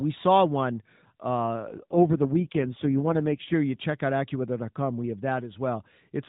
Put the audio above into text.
we saw one uh, over the weekend. So you want to make sure you check out AccuWeather.com. We have that as well. It's